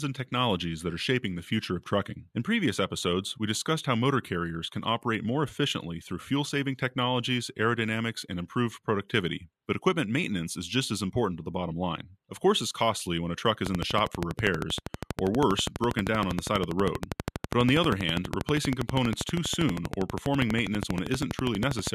and technologies that are shaping the future of trucking. In previous episodes, we discussed how motor carriers can operate more efficiently through fuel saving technologies, aerodynamics, and improved productivity. But equipment maintenance is just as important to the bottom line. Of course, it's costly when a truck is in the shop for repairs, or worse, broken down on the side of the road. But on the other hand, replacing components too soon or performing maintenance when it isn't truly necessary